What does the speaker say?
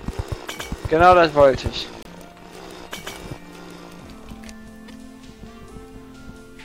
Genau das wollte ich.